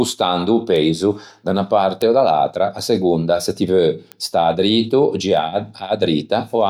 spostando o peiso da unna parte ò da l'atra à segonda se ti veu stâ drito, giâ a-a drita ò